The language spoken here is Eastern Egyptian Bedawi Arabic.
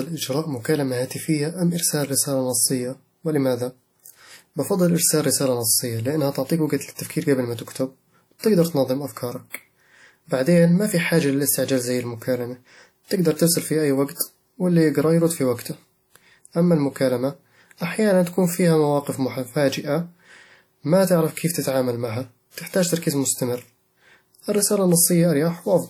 إجراء مكالمة هاتفية أم إرسال رسالة نصية؟ ولماذا؟ بفضّل إرسال رسالة نصية، لأنها تعطيك وقت للتفكير قبل ما تكتب، وتقدر تنظم أفكارك بعدين ما في حاجة للاستعجال زي المكالمة، تقدر ترسل في أي وقت واللي يقرأ يرد في وقته أما المكالمة، أحيانًا تكون فيها مواقف مح- مفاجئة ما تعرف كيف تتعامل معها، وتحتاج تركيز مستمر. الرسالة النصية أريح وأفضل